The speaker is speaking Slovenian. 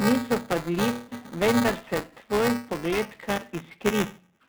Niso vpadljive, vendar se tvoj pogled kar iskri!